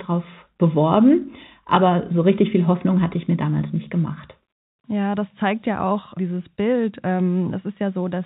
drauf beworben. Aber so richtig viel Hoffnung hatte ich mir damals nicht gemacht. Ja, das zeigt ja auch dieses Bild. Ähm, es ist ja so, dass